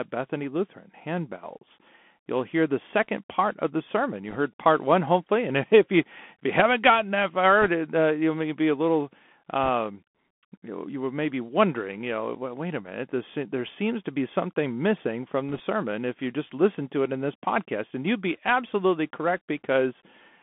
Bethany Lutheran, handbells. You'll hear the second part of the sermon. You heard part one, hopefully, and if you if you haven't gotten that far, uh, you may be a little um, you, know, you were maybe wondering, you know, wait a minute, this, there seems to be something missing from the sermon if you just listen to it in this podcast. And you'd be absolutely correct because